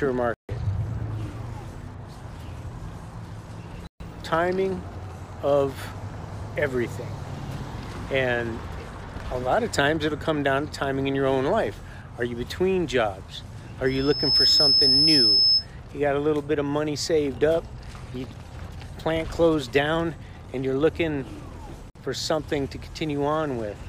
market? Timing of everything. And a lot of times it'll come down to timing in your own life. Are you between jobs? Are you looking for something new? You got a little bit of money saved up, you plant closed down, and you're looking for something to continue on with.